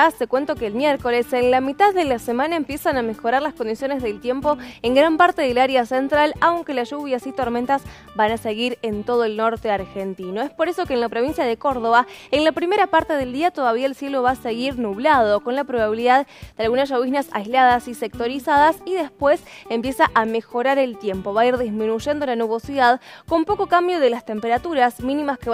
Te cuento que el miércoles, en la mitad de la semana, empiezan a mejorar las condiciones del tiempo en gran parte del área central, aunque las lluvias y tormentas van a seguir en todo el norte argentino. Es por eso que en la provincia de Córdoba, en la primera parte del día todavía el cielo va a seguir nublado, con la probabilidad de algunas lluvias aisladas y sectorizadas, y después empieza a mejorar el tiempo. Va a ir disminuyendo la nubosidad, con poco cambio de las temperaturas mínimas que